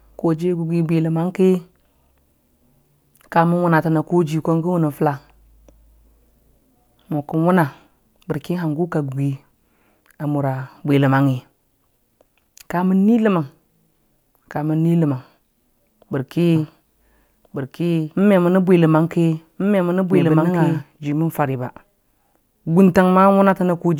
kojiiyʊ ə gʊgən ləməngki ka mən wnatənə niyəji ko gon wʊn tʊlə mo kən wonə bərki hənger kə gʊgi ə mʊrə bwiləməngngi kə mən mʊ lonəng kə mon nwi ləməng bəri mən meməno bwiləm əngngiki mebən nəngngnə ji mən fəri ba gʊntəng mah wʊnə tənə nyəjiyə